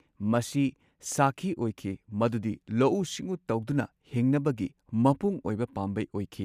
ꯃꯁꯤ ꯁꯥꯈꯤ ꯑꯣꯏꯈꯤ ꯃꯗꯨꯗꯤ ꯂꯧꯎ ꯁꯤꯡꯎ ꯇꯧꯗꯨꯅ ꯍꯤꯡꯅꯕꯒꯤ ꯃꯄꯨꯡ ꯑꯣꯏꯕ ꯄꯥꯝꯕꯩ ꯑꯣꯏꯈꯤ꯫